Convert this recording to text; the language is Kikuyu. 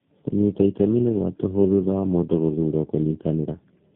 kũnyita itemi nĩ gwa tũhũ, thutha wa mũndũ gũthuurũo kũnyitanĩra